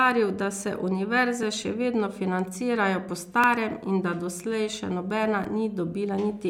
da se univerze še vedno financirajo po starem in da doslej še nobena ni dobila niti